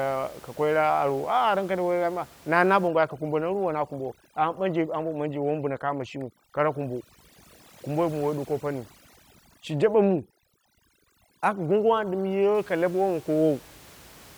koi la arwo ah rankadade woi, na na ɓoonga ai ka kumbene ru woi kai kumbanau amma ɓanje ambo mɨ ɓanje woi wun ɓɨna kamo shi miu kara kumbo, kumboi me woi ɗuko paniu shi jaɓe mu, aka gongo ka lab woma ye ka lab woma koowou